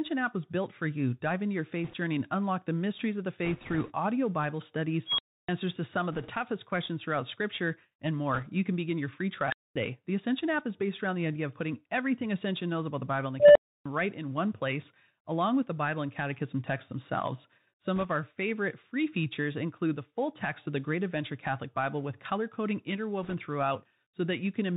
Ascension app was built for you. Dive into your faith journey and unlock the mysteries of the faith through audio Bible studies, answers to some of the toughest questions throughout Scripture, and more. You can begin your free trial today. The Ascension app is based around the idea of putting everything Ascension knows about the Bible and the right in one place, along with the Bible and Catechism texts themselves. Some of our favorite free features include the full text of the Great Adventure Catholic Bible with color coding interwoven throughout so that you can